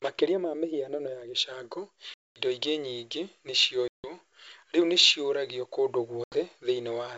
Makĩria ma mĩhianano ya gĩcango, indo ingĩ nyingĩ nĩ cioyirũo. Rĩu nĩ ciorũragio kũndũ guothe thĩinĩ wa